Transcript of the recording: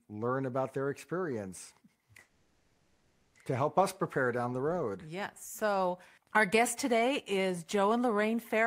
learn about their experience to help us prepare down the road. Yes. So, our guest today is Joe and Lorraine Farrell.